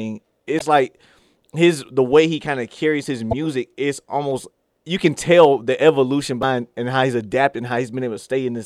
it's like his the way he kind of carries his music. It's almost you can tell the evolution behind and how he's adapting, how he's been able to stay in this